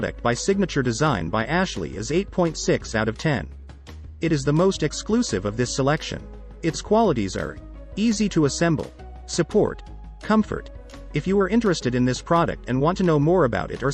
by Signature Design by Ashley is 8.6 out of 10. It is the most exclusive of this selection. Its qualities are easy to assemble, support, comfort. If you are interested in this product and want to know more about it or